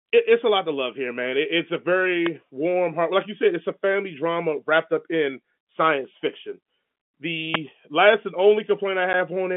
it, it's a lot to love here, man. It, it's a very warm heart, like you said, it's a family drama wrapped up in science fiction. The last and only complaint I have on